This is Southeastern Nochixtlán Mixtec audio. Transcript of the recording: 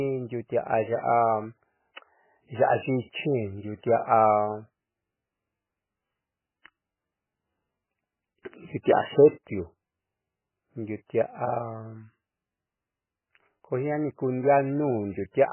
kuiindiuutia'a ya'a yi'ichi ndiuutia'a xe'etiuu ndiuutia'a kojiani ku ndiaa nuun ndiuutia'a